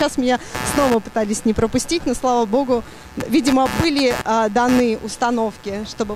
меня снова пытались не пропустить, но, слава богу, видимо, были а, даны установки, чтобы